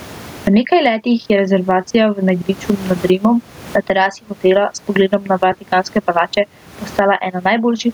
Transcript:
V nekaj letih je restavracija na griču nad Rimom, na terasi hotela, s pogledom na vatikanske palače, postala ena najboljših